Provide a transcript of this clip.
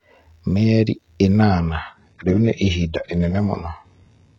mĩeri ĩnana, rĩu nĩ ihinda inene mũno